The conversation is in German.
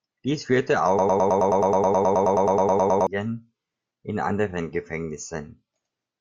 Dies führte auch Kriterien in anderen Gefängnissen.